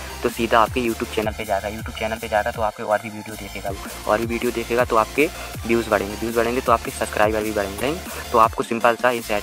तो सीधा आपके यूट्यूब चैनल पर जाएगा यूट्यूब चैनल पर जाएगा तो आपके और भी वीडियो देखेगा और भी वीडियो देखेगा तो आपके व्यूज़ बढ़ेंगे व्यूज़ बढ़ेंगे तो आपके सब्सक्राइबर भी बढ़ेंगे बढ़ेंगे तो आपको सिंपल सा ये